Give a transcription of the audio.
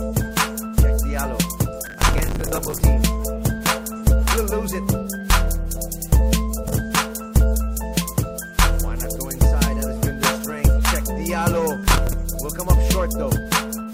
ability. You'll lose it. Why not go inside That has been the strength. Cheikh Diallo. We'll come up short though.